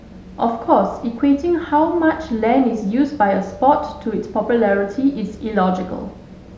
of course equating how much land is used by a sport to its popularity is illogical